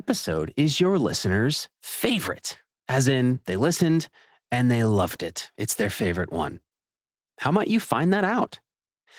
episode is your listener's favorite? As in, they listened and they loved it. It's their favorite one. How might you find that out?